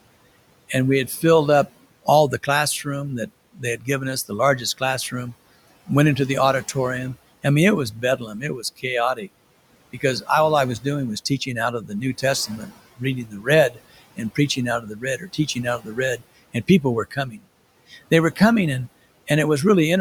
And we had filled up all the classroom that they had given us, the largest classroom, and went into the auditorium. I mean, it was bedlam, it was chaotic because all I was doing was teaching out of the New Testament, reading the red and preaching out of the red or teaching out of the red, and people were coming. They were coming and and it was really